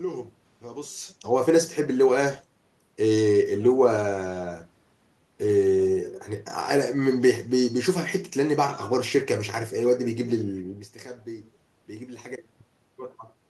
كلهم فبص هو في ناس بتحب اللي هو ايه إيه اللي هو إيه يعني انا من- بي- بي- بيشوفها في حته لاني بعرف اخبار الشركه مش عارف ايه الواد ده بيجيب لي المستخبي بيجيب لي الحاجه